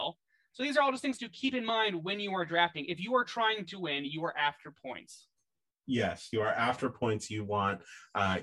So these are all just things to keep in mind when you are drafting. If you are trying to win, you are after points yes you are after points you want uh,